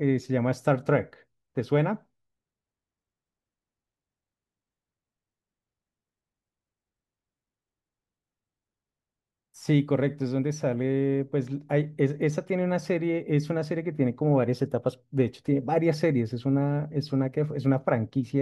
eh, se llama Star Trek. ¿Te suena? Sí, correcto, es donde sale, pues, hay, es- esa tiene una serie, es una serie que tiene como varias etapas, de hecho tiene varias series, es una, es una que, es una franquicia